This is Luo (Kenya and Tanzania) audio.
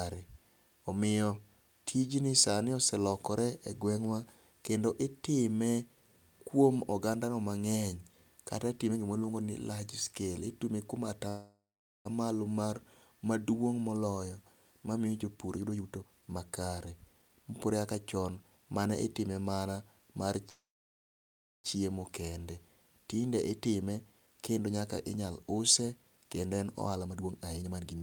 Omiyo tijni sani oselokore e gweng'wa kendo itime kuom oganda no mang'eny kata itime eyoo mwaluongo ni large scale itime kuom atamalo mar maduong' moloyo mamiyo jopur yudo yuto makare. Opogore gi kaka chon manitime mana mar chiemo kende tinde itime nyaka kendo nyaka inyal use kendo en ohala maduong' ahinya man gi